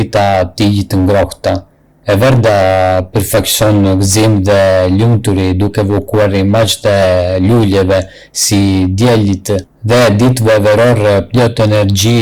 drita e tij të ngrohta. E verdha përfaqëson gëzim dhe lumturi, duke evokuar imazhe të luleve, si diellitë, dhe ditëve verore plot energji